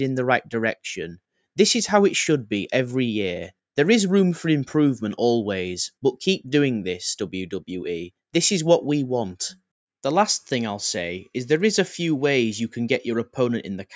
in the right direction. This is how it should be every year. There is room for improvement always, but keep doing this, WWE. This is what we want. The last thing I'll say is there is a few ways you can get your opponent in the